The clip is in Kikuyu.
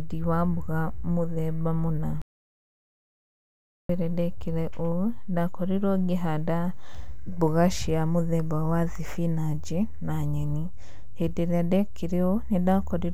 wa mboga mũthemba mũna, mbere ndekire ũũ ndakorirwo ngĩhanda mboga cia mũthemba wa thibinanji, na nyeni, hĩndĩrĩa ndekire ũũ nĩ ndakorirwo